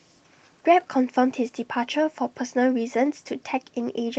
grab confirmed his departure for personal reasons to tech in Asia